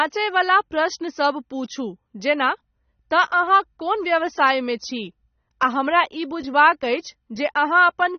जाँचयवला प्रश्न सब पुछू, जेना, 'तँ अहाँ कोन व्यवसायमे छी?' आ, 'हमरा ई बुझबाक अछि जे अहाँ अपन